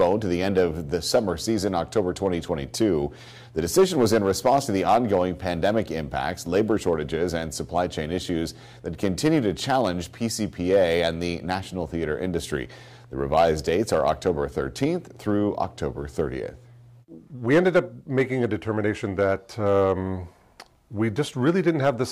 to the end of the summer season, October 2022. The decision was in response to the ongoing pandemic impacts, labor shortages, and supply chain issues that continue to challenge PCPA and the national theater industry. The revised dates are October 13th through October 30th. We ended up making a determination that. Um we just really didn't have the